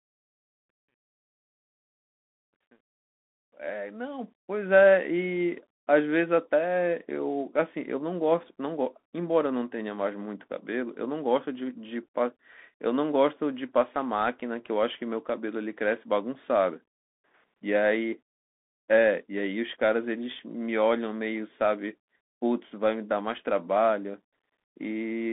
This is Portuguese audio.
É, não, pois é, e às vezes até eu, assim, eu não gosto, não go... embora eu não tenha mais muito cabelo, eu não gosto de, de pa- eu não gosto de passar máquina, que eu acho que meu cabelo ele cresce bagunçado. E aí, é, e aí os caras eles me olham meio, sabe, putz, vai me dar mais trabalho. E